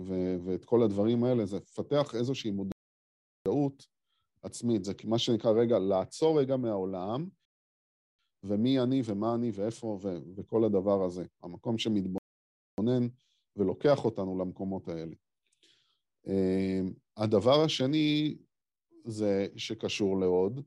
ו- ואת כל הדברים האלה, זה מפתח איזושהי מודעות עצמית, זה מה שנקרא רגע, לעצור רגע מהעולם, ומי אני ומה אני ואיפה ו- וכל הדבר הזה, המקום שמתבונן ולוקח אותנו למקומות האלה. אמ, הדבר השני זה שקשור לעוד